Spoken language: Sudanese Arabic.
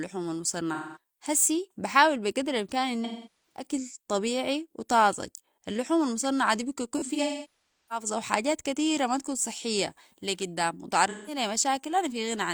اللحوم المصنعة هسي بحاول بقدر الامكان اني اكل طبيعي وطازج اللحوم المصنعة دي ممكن يكون فيها مواد حافظة وحاجات كتيرة ما تكون صحية لي قدام وتعرضني للمشاكل انا في غنى